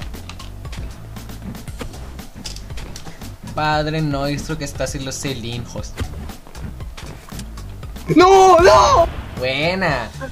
Padre nuestro que estás en los celinjos. ¡No! ¡No! Buena.